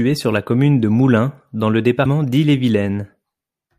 sur la commune de Moulins, dans le département d'Ille-et-Vilaine.